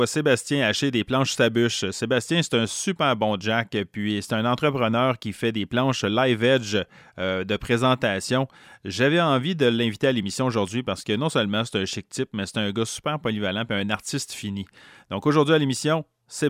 Sébastien Haché des planches Sabuche. Sébastien, c'est un super bon Jack, puis c'est un entrepreneur qui fait des planches live edge euh, de présentation. J'avais envie de l'inviter à l'émission aujourd'hui parce que non seulement c'est un chic type, mais c'est un gars super polyvalent et un artiste fini. Donc aujourd'hui à l'émission,